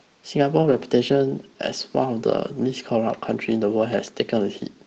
Singapore's reputation as one of the least corrupt countries in the world has taken a hit